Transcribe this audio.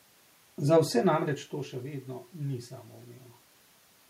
Za vse namreč to še vedno ni samoumevno.